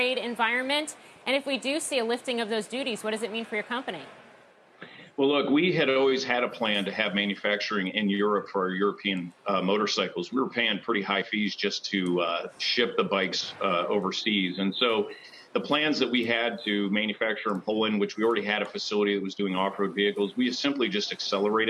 trade environment? And if we do see a lifting of those duties, what does it mean for your company? Well, look, we had always had a plan to have manufacturing in Europe for our European uh, motorcycles. We were paying pretty high fees just to uh, ship the bikes uh, overseas. And so the plans that we had to manufacture in Poland, which we already had a facility that was doing off road vehicles, we simply just accelerated